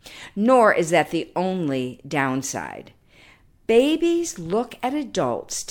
Nor is that the only downside. Babies look at adults